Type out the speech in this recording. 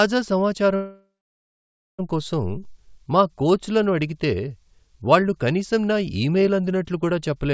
తాజా సమాచారం కోసం మా కోచ్లను అడిగితే వాళ్ళు కనీసం నా ఈమెయిల్ అందినట్లు కూడా చెప్పలేదు,